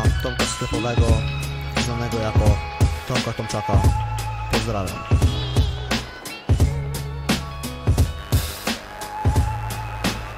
Tomka Sklepowego Znanego jako Tomka Tomczaka. Pozdrawiam.